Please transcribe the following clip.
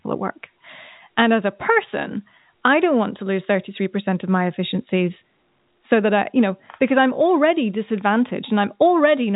at work and as a person i don't want to lose 33% of my efficiencies so that i you know because i'm already disadvantaged and i'm already